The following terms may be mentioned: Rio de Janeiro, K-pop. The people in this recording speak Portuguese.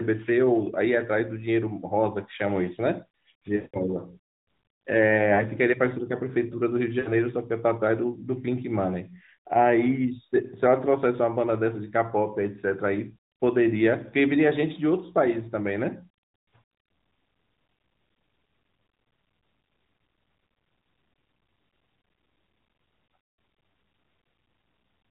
LGBT ou aí atrás do dinheiro rosa que chamam isso, né? Dinheiro rosa. É, ficaria parecido com a prefeitura do Rio de Janeiro, só que tá atrás do, do Pink Money. Aí se, se ela trouxesse uma banda dessa de K-pop, etc, aí poderia, porque viria gente de outros países também, né?